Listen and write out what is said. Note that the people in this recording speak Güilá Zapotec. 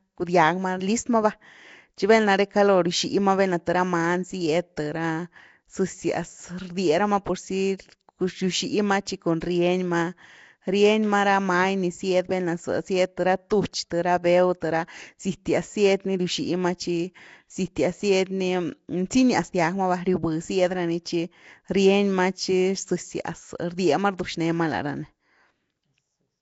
rcudiag ma list ma va, tchi valnare calo riwxima th ra many sied th ra zëzyas rdierama purzy riuxima tchi kun rien ma, rien ma ra many ni zyed velna zë sied th ra tuch th ra béw th ra, zytias zyed ni riuxi ma chi zityas zied ni nzinias diag ma va, riubh sied rani tchi rienma tchi zëzyas rdiema rduxnee ma lá rani.